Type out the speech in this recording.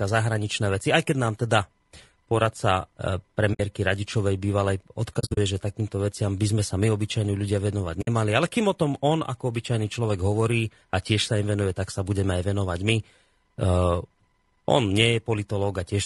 zahraničné veci, aj keď nám teda poradca e, premiérky Radičovej bývalej odkazuje, že takýmto veciam by sme sa my obyčajní ľudia venovať nemali. Ale kým o tom on ako obyčajný človek hovorí a tiež sa im venuje, tak sa budeme aj venovať my. Uh, on nie je politológ a tiež